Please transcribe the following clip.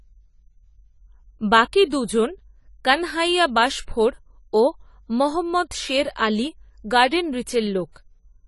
বাকি দুজন কানহাইয়া বাশফোড়, ও মহম্মদ শের, আলি, গার্ডেনরিচের লোক